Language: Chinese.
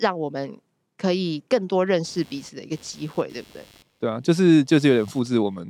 让我们可以更多认识彼此的一个机会，对不对？对啊，就是就是有点复制我们